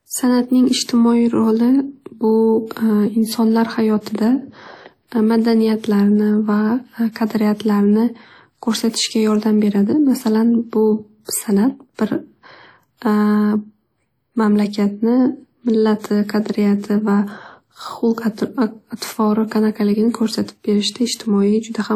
Sanatning ijtimoiy ro'li bu insonlar hayotida madaniyatlarni va qadriyatlarni ko'rsatishga yordam beradi. Masalan bu sanat bir bir mamlakatni millati qadriyati va xulq atvori qanaqaligini ko'rsatib berishda ijtimoiy juda